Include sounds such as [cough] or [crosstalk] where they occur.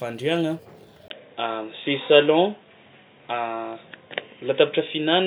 fandriagna, [hesitation] seza salon, [hesitation] [noise] latabatra fihinagnana,